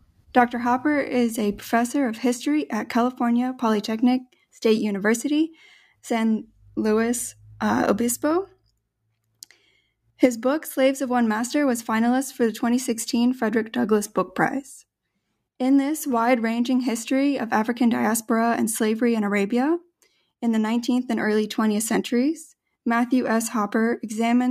Dr. Hopper is a professor of history at California Polytechnic State University, San Luis uh, Obispo. His book, Slaves of One Master, was finalist for the 2016 Frederick Douglass Book Prize. In this wide ranging history of African diaspora and slavery in Arabia in the 19th and early 20th centuries, Matthew S. Hopper examines